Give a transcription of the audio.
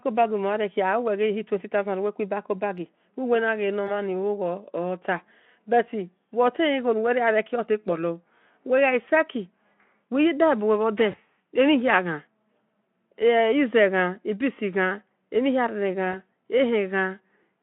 ribauobagi gha rieki agha wuwel wel ghe ihi 20. 000 oeri bakobagi wil wel ohoghe ole nor mhan ni ohoghe ota buti we tay le ghe igho nawe rie gharieki oley kpor lar wel ghai seki wil yedaghe buwobhor de emhihia ghan ize ghan ibeansi ghan emhihiarere ghan ehen ghan